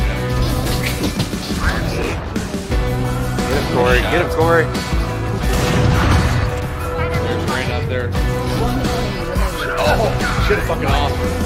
garage too. him, Corey. Get him, Corey. There's Rain out there. Oh, shit fucking off.